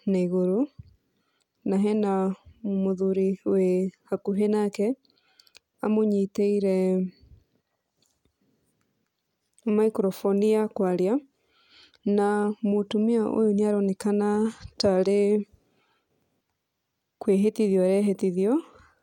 na igũrũ, na hena mũthuri wĩ hakuhĩ nake amũnyitĩire microphone ya kwaria. Na mũtumia ũyũ nĩaronekana tarĩ kwĩhĩtithio arehĩtithio